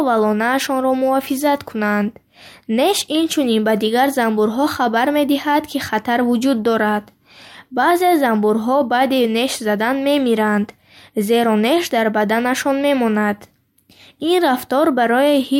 ва лонаашонро муҳофизат кунанд. Неш инчунин ба дигар занбурҳо хабар медиҳад, ки хатар вуҷуд дорад. Баъзе занбурҳо баъди неш задан мемиранд, зеро неш дар баданашон мемонад. Ин рафтор барои